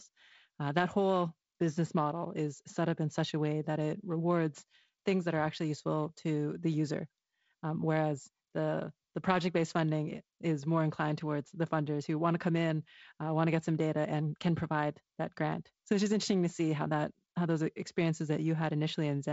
uh, that whole business model is set up in such a way that it rewards things that are actually useful to the user, um, whereas the the project based funding is more inclined towards the funders who want to come in, uh, want to get some data, and can provide that grant. So it's just interesting to see how that how those experiences that you had initially in